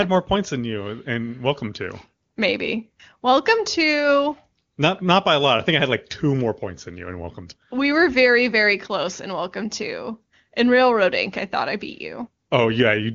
had more points than you, and welcome to. Maybe. Welcome to not not by a lot. I think I had like two more points than you in welcome. To. We were very very close in welcome to. In Railroad Ink, I thought I beat you. Oh yeah, you